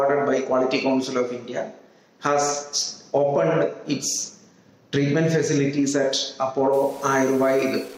awarded by Quality Council of India has opened its treatment facilities at Apollo AyurVAID